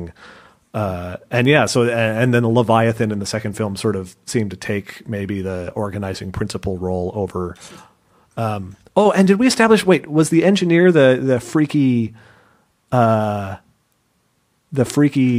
Uh, and yeah, so, and then the Leviathan in the second film sort of seemed to take maybe the organizing principal role over. Um, oh, and did we establish, wait, was the engineer the, the freaky uh, the freaky